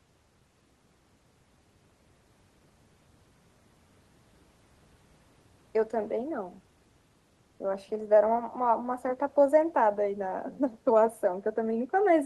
Eu também não. Eu acho que eles deram uma, uma, uma certa aposentada aí na, na atuação, que eu também nunca mais